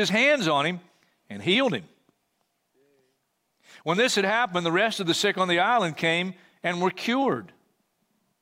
his hands on him and healed him. When this had happened, the rest of the sick on the island came and were cured.